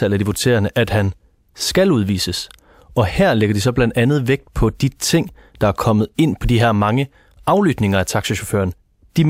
af de voterende, at han skal udvises. Og her lægger de så blandt andet vægt på de ting, der er kommet ind på de her mange aflytninger af taxachaufføren. De